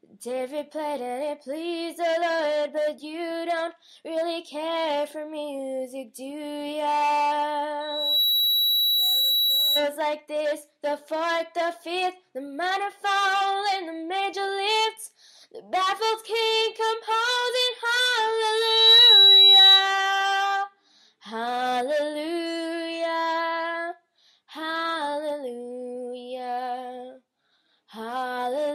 David played it, it pleased the Lord, but you don't really care for music, do ya? Well, it goes like this the fourth, the fifth, the minor fall, and the major